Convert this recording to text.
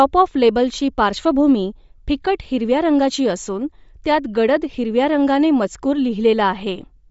Drop off लेबलची पार्श्वभूमी फिकट हिरव्या रंगाची असून त्यात गडद हिरव्या रंगाने मजकूर लिहिलेला आहे.